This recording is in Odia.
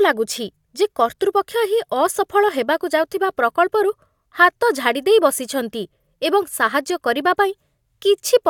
ଲାଗୁଛି ଯେ କର୍ତ୍ତୃପକ୍ଷ ଏହି ଅସଫଳ ହେବାକୁ ଯାଉଥିବା ପ୍ରକଳ୍ପରୁ ହାତ ଝାଡ଼ିଦେଇ ବସିଛନ୍ତି ଏବଂ ସାହାଯ୍ୟ କରିବା ପାଇଁ କିଛି